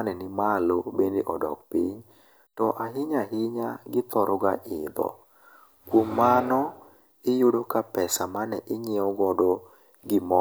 mane nimalo bende odok piny, to ahinya ahinya githoroga idho. Kuom mano iyudo ka pesa mane onyiewo godo gimoro